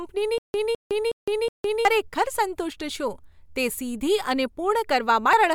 કંપનીની ખરેખર સંતુષ્ટ છું. તે સીધી અને પૂર્ણ કરવા સરળ